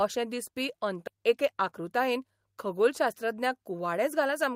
अशें दिसपी अंतराळांतले एके आकृतायेन खगोलशास्त्रज्ञांक कुवाडेंच घालां